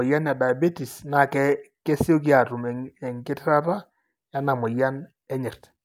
emoyian ediabates na kesioki atum engitirata ena emoyian enyirt.